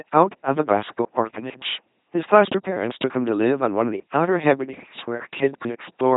out of a Glasgow orphanage. His foster parents took him to live on one of the outer Hebrides, where a kid could explore